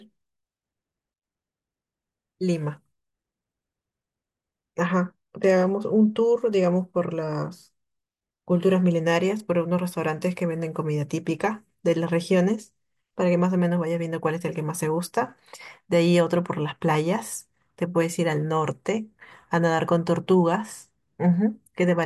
Lima. Ajá. Te hagamos un tour, digamos, por las culturas milenarias, por unos restaurantes que venden comida típica de las regiones, para que más o menos vayas viendo cuál es el que más te gusta. De ahí otro por las playas. Te puedes ir al norte a nadar con tortugas. Ujú, ¿Qué te